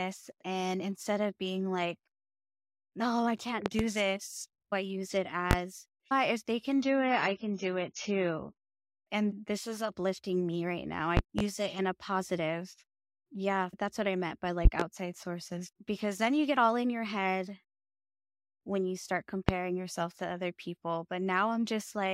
And instead of being like, no, I can't do this, I use it as but if they can do it, I can do it too. And this is uplifting me right now. I use it in a positive. Yeah, that's what I meant by like outside sources, because then you get all in your head when you start comparing yourself to other people. But now I'm just